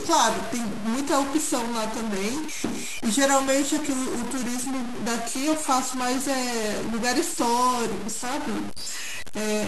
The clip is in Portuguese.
Claro, tem muita opção lá também. E geralmente aqui o, o turismo daqui eu faço mais é lugar histórico, sabe? É,